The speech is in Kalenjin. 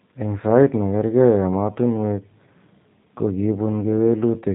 Eng sait ne kerkei ematunwek kokipun kewelutik che atebto ab mungaret eng sabet ak yauti ab che kibaishe eng korik.